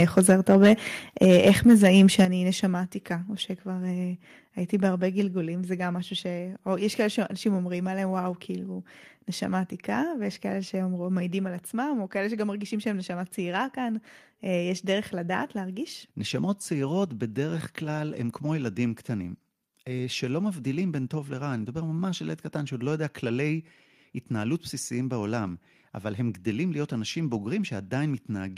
חוזרת הרבה, אה, איך מזהים שאני נשמה עתיקה, או שכבר אה, הייתי בהרבה גלגולים, זה גם משהו ש... או יש כאלה שאנשים אומרים עליהם, וואו, כאילו, נשמה עתיקה, ויש כאלה שאומרו, מעידים על עצמם, או כאלה שגם מרגישים שהם נשמה צעירה כאן. אה, יש דרך לדעת, להרגיש? נשמות צעירות בדרך כלל הם כמו ילדים קטנים, אה, שלא מבדילים בין טוב לרע. אני מדבר ממש על ילד קטן שעוד לא יודע כללי התנהלות בסיסיים בעולם, אבל הם גדלים להיות אנשים בוגרים שעדיין מתנהגים